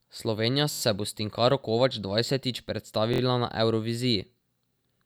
Slovenija se bo s Tinkaro Kovač dvajsetič predstavila na Evroviziji.